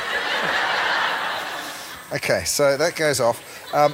okay, so that goes off. Um,